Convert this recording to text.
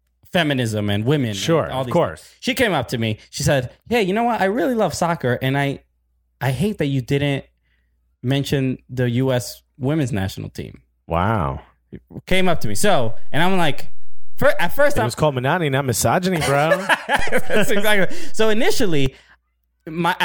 feminism and women and Sure, all of course. things. she came up to me she said hey you know what i really love soccer and i i hate that you didn't mention the us women's national team Wow. came up to me so and i'm like for, at first, it I'm, was called monotony, not misogyny, bro. that's exactly. so initially, my